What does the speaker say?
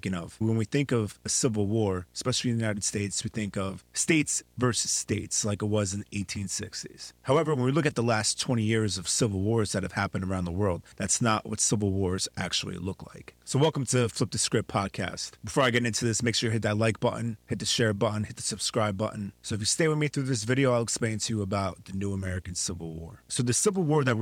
of. When we think of a civil war, especially in the United States, we think of states versus states like it was in the 1860s. However, when we look at the last 20 years of civil wars that have happened around the world, that's not what civil wars actually look like. So, welcome to Flip the Script podcast. Before I get into this, make sure you hit that like button, hit the share button, hit the subscribe button. So, if you stay with me through this video, I'll explain to you about the new American Civil War. So, the Civil War that